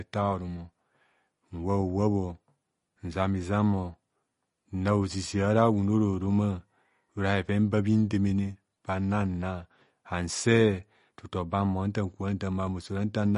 horumo nwa howa bho nzam izamo nna ozizia ara wunoroma roma ora bheven ba bhindemene bannana hanseh tutu oba mum ntan ka ntamo ma oposora nta nna